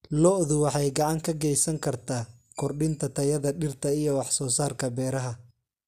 Lo'du waxay gacan ka geysan kartaa kordhinta tayada dhirta iyo wax soo saarka beeraha.